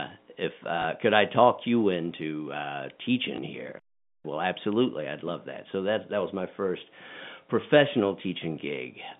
if uh, could I talk you into uh, teaching here? well, absolutely, I'd love that. So that that was my first professional teaching gig